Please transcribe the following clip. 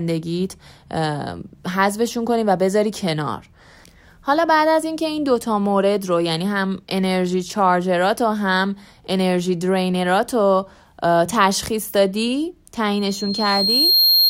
زندگیت حذفشون کنی و بذاری کنار حالا بعد از اینکه این دوتا مورد رو یعنی هم انرژی چارجرات و هم انرژی درینرات رو تشخیص دادی تعیینشون کردی